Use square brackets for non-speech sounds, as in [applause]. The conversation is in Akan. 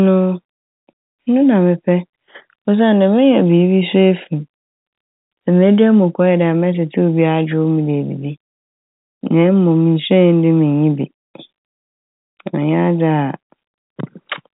no eno na mepɛ osiandɛ menya biibi so efi m'. Sɛ medua muoko a ɔyɛ dɛn a mɛtsetsew bi adwow mede edidi na mom nhyiren de minnyi bi ɔnnyɛ adze a [noise]